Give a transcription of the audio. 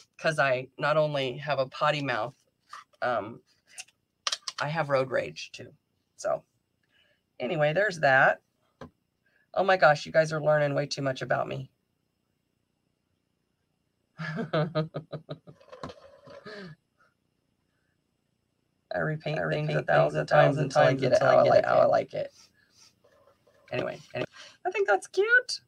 because I not only have a potty mouth, um, I have road rage too. So, anyway, there's that. Oh my gosh, you guys are learning way too much about me. I repaint things a thousand times until I get it how I like it. Anyway, I think that's cute.